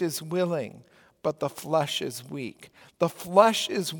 is willing, but the flesh is weak. The flesh is